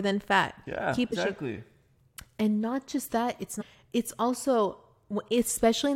than fat. Yeah, Keep pushing. exactly. And not just that, it's It's also, especially in